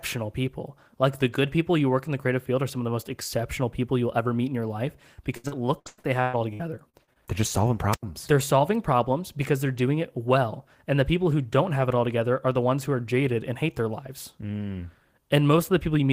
people. Like the good people you work in the creative field are some of the most exceptional people you'll ever meet in your life because it looks like they have it all together. They're just solving problems. They're solving problems because they're doing it well. And the people who don't have it all together are the ones who are jaded and hate their lives. Mm. And most of the people you meet